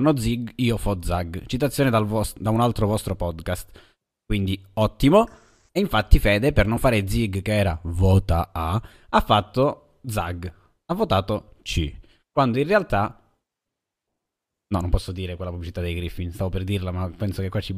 fanno zig, io fo zag. Citazione vos- da un altro vostro podcast. Quindi ottimo. E infatti Fede, per non fare zig che era vota A, ha fatto zag. Ha votato C. Quando in realtà... No, non posso dire quella pubblicità dei Griffin, stavo per dirla, ma penso che qua ci